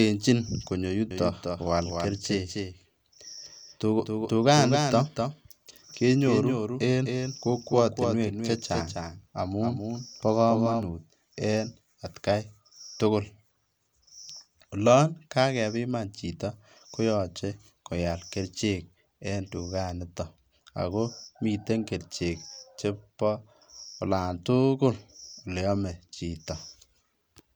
kolenchin konyoo yuton koaal kerikchek, tukaniton kenyoru en kokwotinwek chechang amun bokomonut en etkai tukul, olon kakebiman chito koyoche koal kerichek en tukaniton akomiten kerichek cheboo olaantukul oleame chito.